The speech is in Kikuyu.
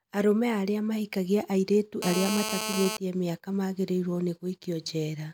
Arũme arĩa mahikagia airĩtu arĩa matakinyĩtie mĩaka magĩrĩirwo nĩ gũikio njera